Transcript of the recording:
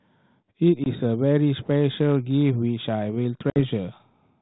it is a very special gift which I will treasure